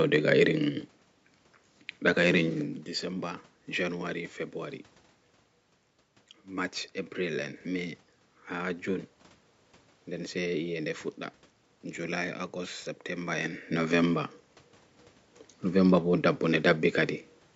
ɗaga irin ɗecemɓer january feɓruaury march april en haa june nɗen nɗe se iyenɗe fuɗɗa july august septemɓer en novemɓer novemɓer ɓo ɗaɓɓu'nɗe ɗaɓɓi gaɗi